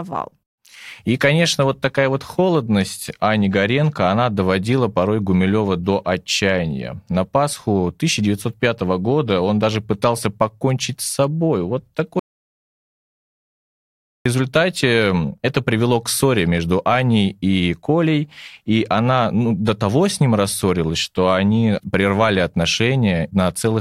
И, конечно, вот такая вот холодность Ани Горенко, она доводила порой Гумилева до отчаяния. На Пасху 1905 года он даже пытался покончить с собой. Вот такой результате это привело к ссоре между Аней и Колей, и она ну, до того с ним рассорилась, что они прервали отношения на целых